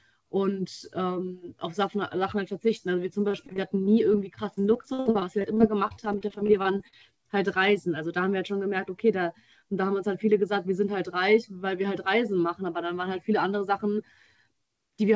Und ähm, auf Sachen, Sachen halt verzichten. Also wir zum Beispiel, wir hatten nie irgendwie krassen Luxus, aber was wir halt immer gemacht haben mit der Familie, waren halt Reisen. Also da haben wir halt schon gemerkt, okay, da, und da haben uns halt viele gesagt, wir sind halt reich, weil wir halt Reisen machen, aber dann waren halt viele andere Sachen, die wir